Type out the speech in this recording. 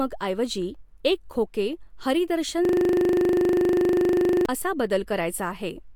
मगऐवजी एक खोके हरी दर्शन असा बदल करायचा आहे.